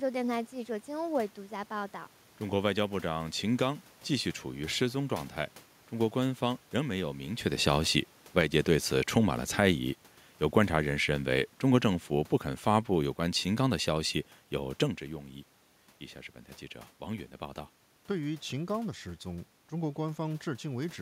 洲电台记者金乌伟独家报道。中国外交部长秦刚继续处于失踪状态，中国官方仍没有明确的消息，外界对此充满了猜疑。有观察人士认为，中国政府不肯发布有关秦刚的消息有政治用意。以下是本台记者王允的报道：对于秦刚的失踪，中国官方至今为止